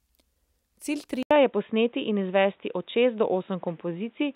Cilj tria je posneti in izvesti od šest do osem kompozicij,